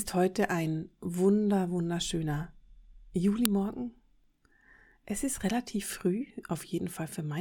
ist heute ein wunder, wunderschöner Julimorgen. Es ist relativ früh, auf jeden Fall für meine